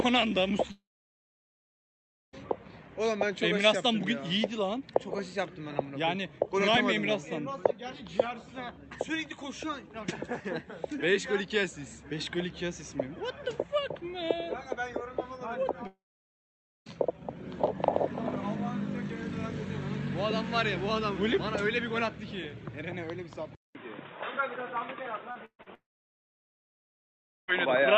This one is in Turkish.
Son anda Muslera'yla Oğlum ben çok Emir Aslan bugün ya. iyiydi lan. Çok aşış yaptım ben amına. Yani Prime mi Emir Aslan? Emir Aslan geldi ciğersine sürekli koşuyor. 5 gol 2 asist. 5 gol 2 asist mi? What the fuck man? Kanka ben yorumlamalarım. What Bu adam var ya bu adam Kulüp. bana öyle bir gol attı ki. Eren'e öyle bir sapladım ki. oynadı. Bayağı, Prime